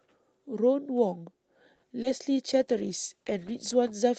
Ron Wong Leslie Charteris and Ridzwan